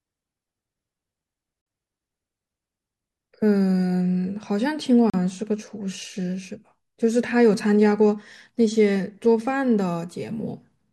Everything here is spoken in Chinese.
嗯，好像听完是个厨师是吧？就是他有参加过那些做饭的节目。